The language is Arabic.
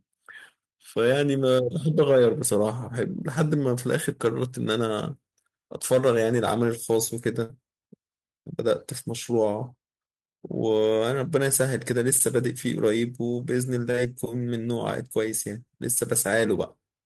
فيعني ما بحب أغير بصراحة بحب لحد ما في الآخر قررت إن أنا أتفرغ يعني العمل الخاص وكده بدأت في مشروع وانا ربنا يسهل كده لسه بادئ فيه قريب وباذن الله يكون من نوع عائد كويس يعني لسه بسعى له بقى